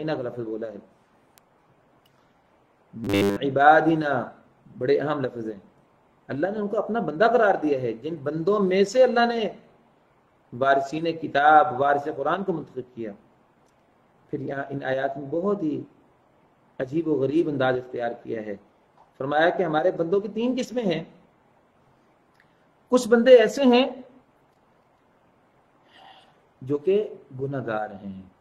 का लफ्ज़ बोला है मिन इबादिना बड़े अहम लफ्ज़ हैं अल्लाह ने उनको अपना बंदा करार दिया है जिन बंदों में से अल्लाह ने ने किताब वारिस कुरान को मुंतखब किया फिर यहाँ इन आयात में बहुत ही अजीब व गरीब अंदाज इख्तियार किया है फरमाया कि हमारे बंदों की तीन किस्में हैं कुछ बंदे ऐसे हैं जो कि गुनागार हैं